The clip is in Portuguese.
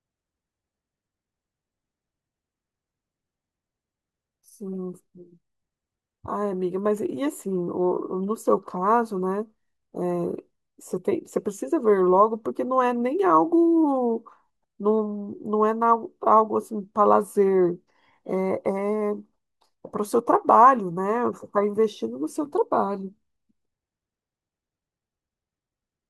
Sim, sim. Ai, amiga, mas e assim, o, o- no seu caso, né, é, você tem, você precisa ver logo, porque não é nem algo, não, não é na- algo assim para lazer, é, é para o seu trabalho, né? Você está investindo no seu trabalho.